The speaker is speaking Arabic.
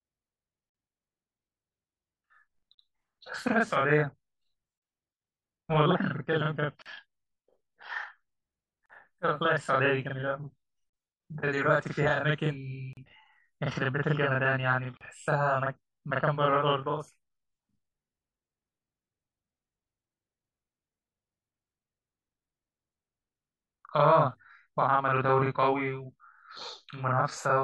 مش عايز تروح السعوديه والله انا بتكلم كده والله السعوديه دي جميله قوي ده دلوقتي فيها اماكن يخرب بيت الجمدان يعني بتحسها مك... مكان بره الارض اه وعملوا دوري قوي و- ومنافسة